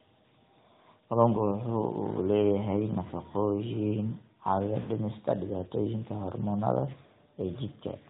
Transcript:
Kalluunku waxa uu leeyahay nafaqooyin caawiya dhimista dhibaatooyinka hormoonnada ee jidhka.